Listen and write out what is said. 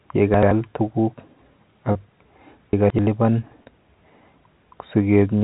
yekaal tukuk ak yekalipan sikenyor